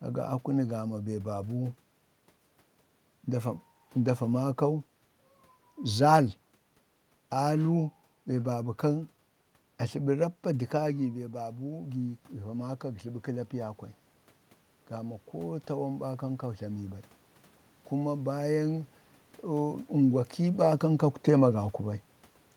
kaga a kuŋ gamu bee ba buu nda va, nda va makau za'al, aluubee ba bu kag ajləɓa rappa dək kagi bee ba buu gi va makag-jləba kəlapiya kwai. gama koo tawanɓa kaŋ koi jlamii na kuma bayan aŋg wakili ɓa kaŋ. kakwtii ama agaku ɓai,